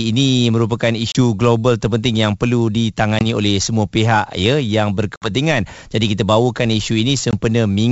ini merupakan isu global terpenting yang perlu ditangani oleh semua pihak ya yang berkepentingan. Jadi kita bawakan isu ini sempena